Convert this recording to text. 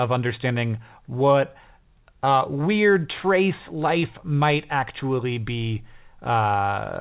of understanding what uh, weird trace life might actually be uh,